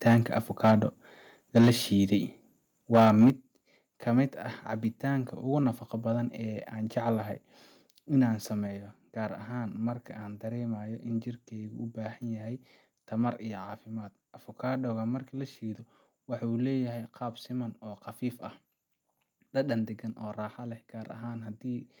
cabitaanka avocado-ga la shiiday. Waa mid ka mid ah cabitaanada ugu nafaqo badan ee aan jeclahay inaan sameeyo, gaar ahaan marka aan dareemayo in jirkeygu u baahan yahay tamar iyo caafimaad. avocado gu marka la shiido waxa uu leeyahay qaab siman oo qafiif ah, dhadhan deggan oo raaxo leh, gaar ahaan haddii